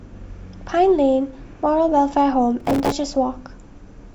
Pine Lane Moral Welfare Home and Duchess Walk